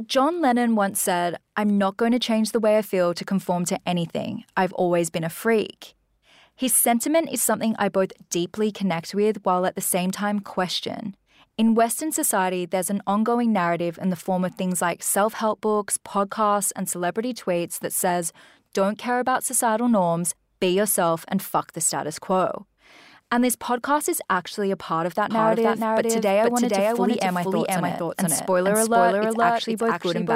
John Lennon once said, I'm not going to change the way I feel to conform to anything. I've always been a freak. His sentiment is something I both deeply connect with while at the same time question. In Western society, there's an ongoing narrative in the form of things like self help books, podcasts, and celebrity tweets that says, don't care about societal norms, be yourself, and fuck the status quo. And this podcast is actually a part of that narrative, but today I wanted to fully air my thoughts on it. And spoiler alert, it's actually both good and